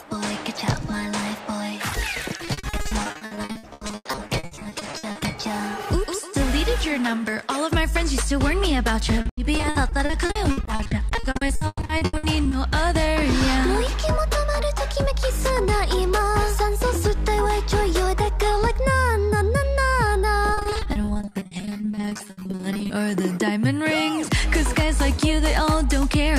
boy. Get you out my life, boy. Get you out my life, boy. I'll get you, get you, get you. Oops, deleted your number. All of my friends used to warn me about ya. Baby, I thought that I couldn't without ya. I got myself now, I don't need no other. Yeah. もう息も止まるときめきさない今酸素吸ってはちょいよだから the money or the diamond rings Cause guys like you, they all don't care